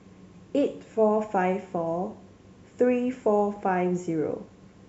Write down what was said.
eight four five four three four five zero